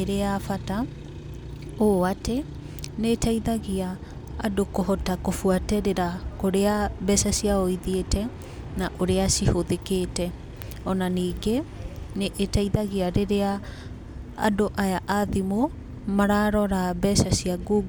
ĩrĩ ya bata ũũ atĩ nĩteithagia andũ kũhota kũbuatĩrĩra kũrĩa mbeca ciao ithiĩte na ũrĩa cihũthĩkĩte, ona ningĩ nĩĩteithagia rĩrĩa andũ aya a thimũ mararora mbeca cia ngungo